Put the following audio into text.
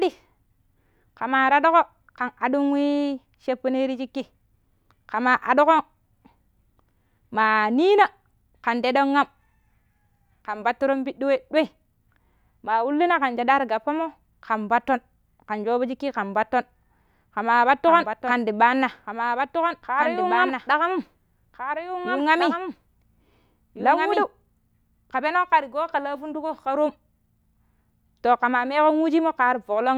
kama taɗɗiko kan adun wushepene ti shik kama aɗikon ma nina kan teɗon am, kan pattiron biɗi we doi. Ma wulluna kan saɗu ar gabpamo kan patton kan soofo shiki kan patton. Ka ma pattillon kan di ɓaana ke yu am ɗaakam. Yu am lauweɗin, ka peno ka la tuntuko ka toom, to kama miko wujimo karu boklon